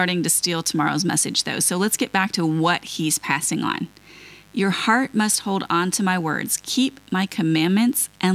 starting to steal tomorrow's message though, so let's get back to what he's passing on. Your heart must hold on to my words, keep my commandments, and